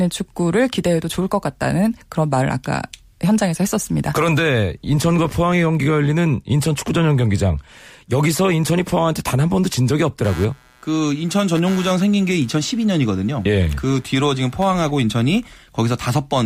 축구를 기대해도 좋을 것 같다는 그런 말을 아까 현장에서 했었습니다. 그런데 인천과 포항의 경기가 열리는 인천 축구 전용 경기장 여기서 인천이 포항한테 단 한 번도 진 적이 없더라고요. 그 인천 전용구장 생긴 게 2012년이거든요. 예. 그 뒤로 지금 포항하고 인천이 거기서 다섯 번